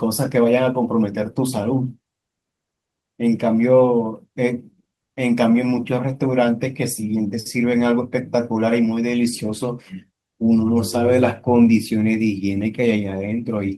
cosas que vayan a comprometer tu salud. En cambio, eh, en cambio, en muchos restaurantes que si bien te sirven algo espectacular y muy delicioso, uno no sabe las condiciones de higiene que hay allá adentro y